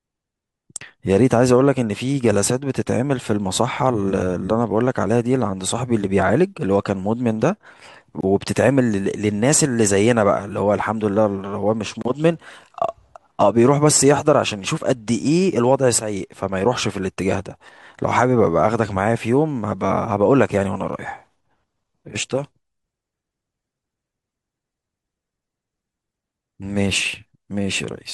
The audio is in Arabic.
يا ريت عايز اقول لك ان في جلسات بتتعمل في المصحة ال- اللي انا بقول لك عليها دي اللي عند صاحبي اللي بيعالج اللي هو كان مدمن ده وبتتعمل لل- للناس اللي زينا بقى اللي هو الحمد لله اللي هو مش مدمن اه آه، بيروح بس يحضر عشان يشوف قد ايه الوضع سيء فما يروحش في الاتجاه ده لو حابب ابقى اخدك معايا في يوم هبقى هبقول لك يعني وانا رايح قشطة ماشي ماشي يا ريس